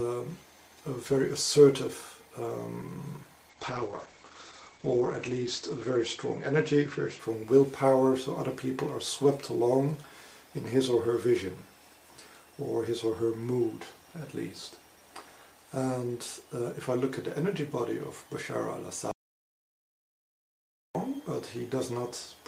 um, a very assertive um, power or at least a very strong energy, very strong willpower, so other people are swept along in his or her vision, or his or her mood at least. And uh, if I look at the energy body of Bashar al-Assad, strong, but he does not